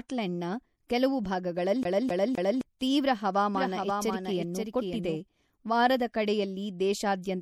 ಸ್ಕಾಟ್ಲೆಂಡ್‌ನ ಕೆಲವು ಭಾಗಗಳಲ್ಲಿ ತೀವ್ರ ಹವಾಮಾನ ಎಚ್ಚರಿಕೆಯನ್ನು ಕೊಟ್ಟಿದೆ, ವಾರದ ಕಡೆಯಲ್ಲಿ ದೇಶಾದ್ಯಂತ